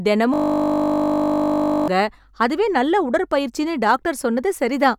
தினமும் அதுவே நல்ல உடற்பயிற்சின்னு டாக்டர் சொன்னது சரி தான்.